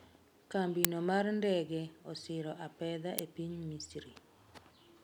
kambino mar ndege osiro apedha e piny Misri